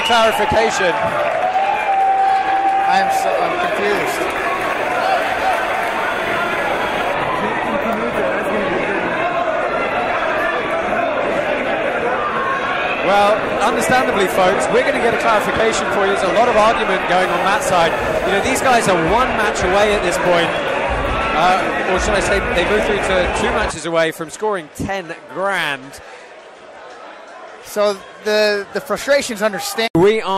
a clarification. I'm so I'm confused. Well, understandably, folks, we're going to get a clarification for you. There's a lot of argument going on that side. You know, these guys are one match away at this point. Uh, or should I say, they go through to two matches away from scoring 10 grand. So the the frustrations understand. We are